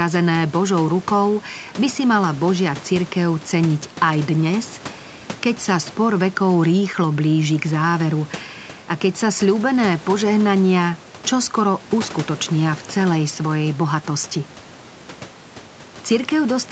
zobrazené Božou rukou by si mala Božia cirkev ceniť aj dnes, keď sa spor vekov rýchlo blíži k záveru a keď sa sľúbené požehnania čoskoro uskutočnia v celej svojej bohatosti. Cirkev dostala